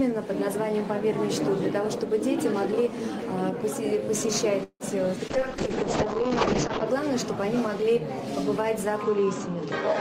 именно под названием «Поверь мечту», для того, чтобы дети могли а, посещать э, спектакли, представления, но самое главное, чтобы они могли побывать за кулисами.